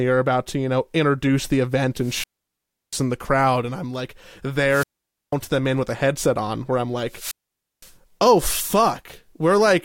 are about to, you know, introduce the event in the crowd, and I'm like there count them in with a headset on, where I'm like, oh fuck, we're like